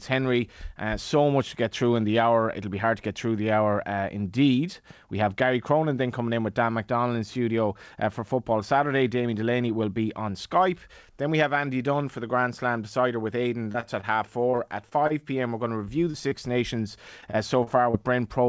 Fitzhenry. Uh, so much to get through in the hour. It'll be hard to get through the hour uh, indeed. We have Gary Cronin then coming in with Dan McDonald in studio uh, for Football Saturday. Damien Delaney will be on Skype. Then we have Andy Dunn for the Grand Slam Decider with Aidan. That's at half four. At 5 pm, we're going to review the Six Nations uh, so far with Brent Pope